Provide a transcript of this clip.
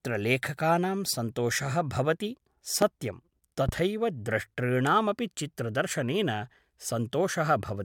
चित्रलेखकानां सन्तोषः भवति सत्यं तथैव द्रष्टॄणामपि चित्रदर्शनेन सन्तोषः भवति